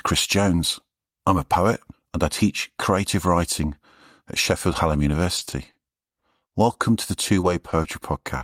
Chris Jones. I'm a poet and I teach creative writing at Sheffield Hallam University. Welcome to the Two Way Poetry Podcast,